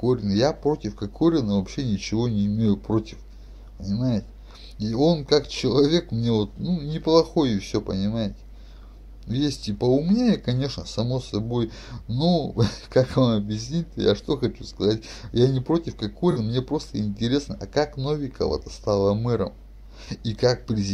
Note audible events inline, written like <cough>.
Кокорин, я против как Кокорина вообще ничего не имею против, понимаете. И он как человек мне вот, ну, неплохой и все, понимаете есть и поумнее, конечно, само собой. но <laughs> как вам объяснить, я что хочу сказать. Я не против Кокорин, мне просто интересно, а как Новикова-то стала мэром? И как